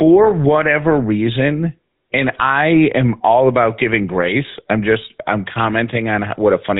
For whatever reason, and I am all about giving grace. I'm just I'm commenting on what a funny